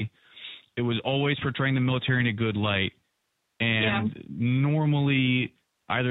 it was always portraying the military in a good light and yeah. normally, either